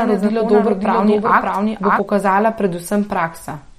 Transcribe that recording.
zakona rodilo dober pravni akt, bo pokazala predvsem praksa.